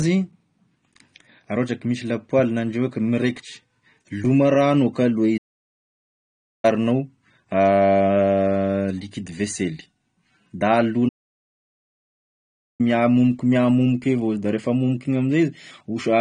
raha ohatra ka misy lapoaly nandrahoako miraikitry, loma rano eky aloha afangaronao liquide vaisselle, da alonao mihamomoky mihamomoky avao izy da refa momoky iny am'zay, hosa-